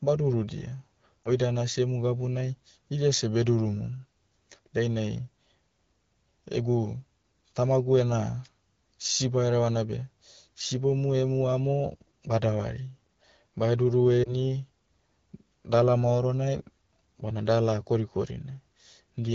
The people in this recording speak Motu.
badurudia. Oi dan asemu gabunai, idia seh bedurumum. Dainai, egu, tamagu ena, sisiba herevana beh, sibomu emu amo, badavari. Baheduru heni, dala maoronai, bona dala korikorinai. Dia